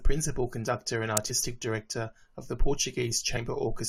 principal conductor and artistic director of the Portuguese Chamber Orchestra.